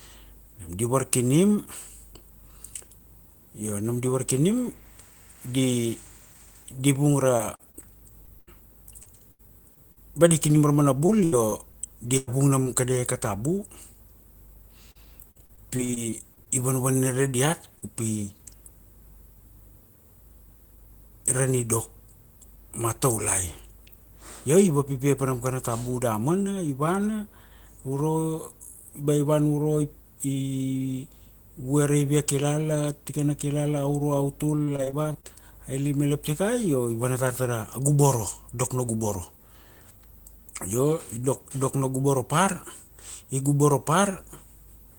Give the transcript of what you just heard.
D varkinim, io nam di varkinim, di, di vung ra, ba di kinim ra mana bul, io dia vung nam kadia ika tabu pi i vanvaninare diat pi, ra nidok mataulai. Io i vapipia pa nama kana tabu damana, i vana uro, ba i vana uro i, vue ra ivia kilala, tikana kilala, aurua, autul, aivat, ailima, laptikai io i vana tar tara, a guboro. Dok na guboro. Io i dok, i dok na guboro par, i guboro par,